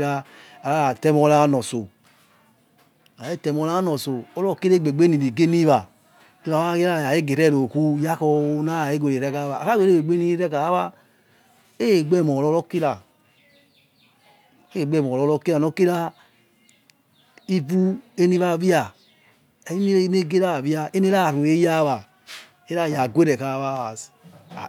kira arara temora nor otso akha temora notso ora okiregbegbeniri ni wah rowakhera gererokhu yakho o̱ narara khe neererekhawa akhaweregbegebe nirirekhawa egbegbe emor rorokira egbegbe emor rorokira nokira even eniwa via enire geravia enera rue eyawa era yague rekhawa as